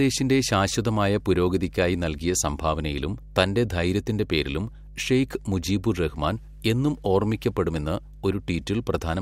ശാശ്വതമായ പുരോഗതിക്കായി നൽകിയ സംഭാവനയിലും തന്റെ ധൈര്യത്തിന്റെ പേരിലും ഷേഖ് മുജീബുർ റഹ്മാൻ എന്നും ഓർമ്മിക്കപ്പെടുമെന്ന് ഒരു ട്വീറ്റിൽ പ്രധാനമന്ത്രി